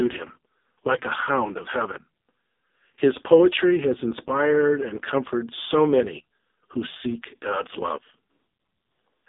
him, like a hound of heaven. His poetry has inspired and comforted so many who seek God's love.